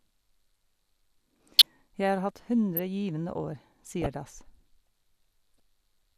- Jeg har hatt 100 givende år, sier Das.